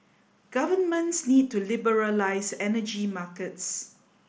governments need to liberalise energy markets